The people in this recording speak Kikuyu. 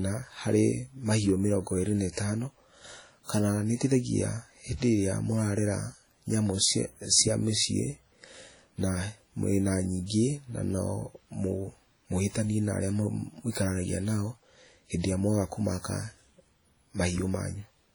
ĩna, harĩ mahiu mĩrongo ĩrĩ na ĩtano, kana nĩ ĩteithagia hĩndĩ ĩrĩa mũrarera nyamũ cia mĩciĩ na mwĩna nyingĩ , na no mũhĩtania na arĩa mũikaranagia nao hĩndĩ ĩrĩa mwaga kũmaka mahiũ manyu.